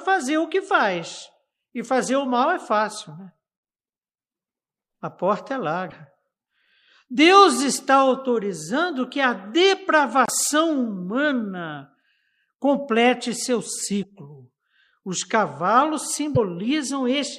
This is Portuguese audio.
fazer o que faz. E fazer o mal é fácil, né? A porta é larga. Deus está autorizando que a depravação humana complete seu ciclo. Os cavalos simbolizam estes